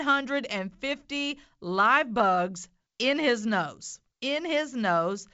150 live bugs in his nose. In his nose.